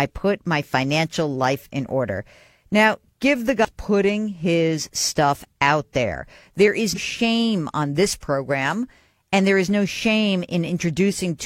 Put My Financial Life in Order. Now, give the guy putting his stuff out there. There is shame on this program, and there is no shame in introducing to